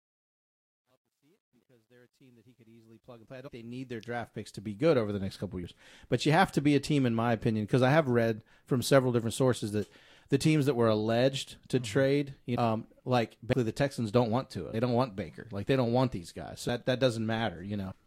I'd love to see it because they're a team that he could easily plug and play. I don't they need their draft picks to be good over the next couple of years, but you have to be a team, in my opinion, because I have read from several different sources that the teams that were alleged to mm-hmm. trade, you um, like basically the Texans don't want Tua. They don't want Baker. Like they don't want these guys. So that that doesn't matter, you know.